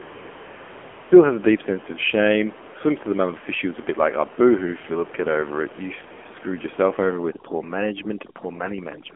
still has a deep sense of shame. Swims to the mum of was a bit like, "Oh, boo-hoo, Philip, get over it. You screwed yourself over with poor management, poor money management,